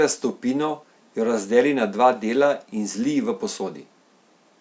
raztopino, jo razdeli na dva dela in zlij v posodi.